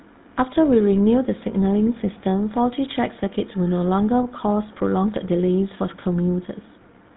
after we renew the signalling system faulty track circuits will no longer cause prolonged delays force commuters